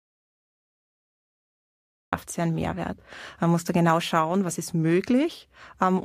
schafft sie einen Mehrwert. Man muss da genau schauen, was ist möglich ähm,